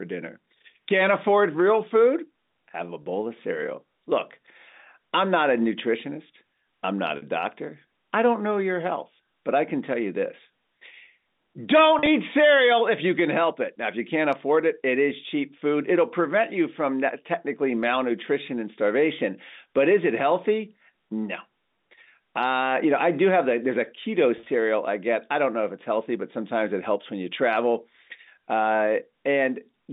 dinner. Can't afford real food? Have a bowl of cereal. Look, I'm not a nutritionist. I'm not a doctor. I don't know your health, but I can tell you this. Don't eat cereal if you can help it. Now, if you can't afford it, it is cheap food. It'll prevent you from technically malnutrition and starvation. But is it healthy? No. Uh, you know, I do have that. There's a keto cereal I get. I don't know if it's healthy, but sometimes it helps when you travel. Uh, and